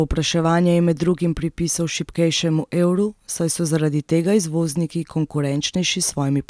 povpraševanje je med drugim pripisal šibkejšemu evru, saj so zaradi tega izvozniki konkurenčnejši s svojimi